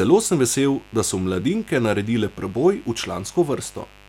Zelo sem vesel, da so mladinke naredile preboj v člansko vrsto.